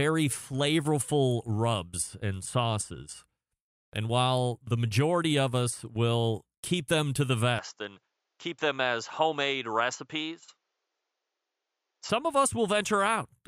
very flavorful rubs and sauces. And while the majority of us will keep them to the vest and keep them as homemade recipes. Some of us will venture out